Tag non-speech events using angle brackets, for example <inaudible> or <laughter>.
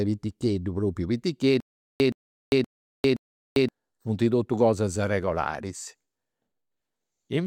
piticheddu, propriu piticheddu, <hesitation> funt totus cosas regolaris.